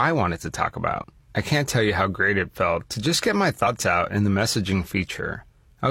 I wanted to talk about. I can't tell you how great it felt to just get my thoughts out in the messaging feature. I